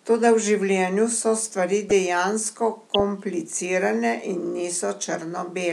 Toda v življenju so stvari dejansko komplicirane in niso črnobele.